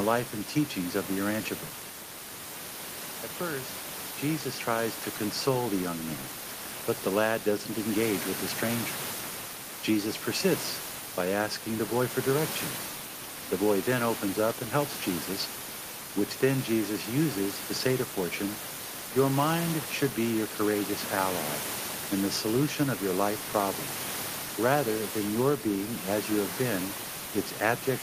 life and teachings of the Urantia book. At first, Jesus tries to console the young man, but the lad doesn't engage with the stranger. Jesus persists by asking the boy for directions. The boy then opens up and helps Jesus, which then Jesus uses to say to Fortune, Your mind should be your courageous ally in the solution of your life problems, rather than your being, as you have been, its abject